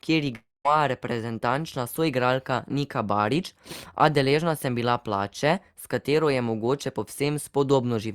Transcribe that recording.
kjer igra moja reprezentančna soigralka Nika Barič, a deležna sem bila plače, s katero je mogoče povsem spodobno